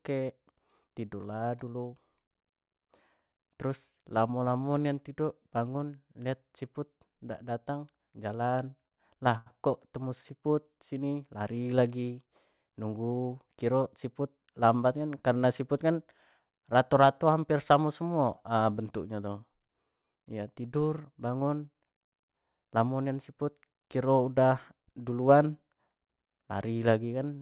kek tidur lah dulu terus lamo-lamo nian tidur bangun lait siput dak dating jalan lah kok ketemu siput sin lar8i lagi nunggu kiro siput lambat nian karena siput kan rato-rato hamper samo semuo brntuk nyo tu, tidur bangun lamo nian siput kiro lah duluan lari lagi kan,